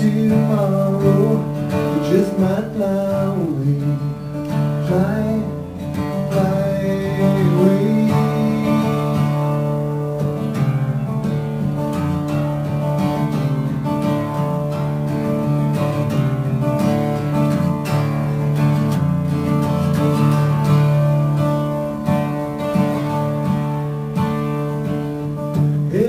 tomorrow just might fly away, fly